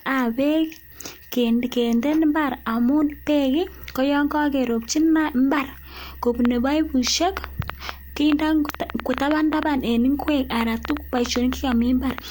beek kinde imbar amu beek koyon kakerutyi mbar kobun pipishek kindoi tabantaban eng ikwek anan boishonik che komi imbar